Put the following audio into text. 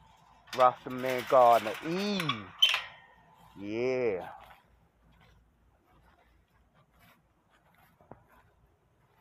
Rastaman Garden. Eve. Yeah.